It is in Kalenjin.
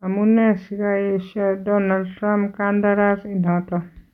Amunee sikayesha Donald Trump kandaras inoton?